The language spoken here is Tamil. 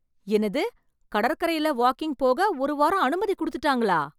என்னது, கடற்கரையில வாக்கிங் போக ஒரு வாரம் அனுமதி குடுத்துட்டாங்களா.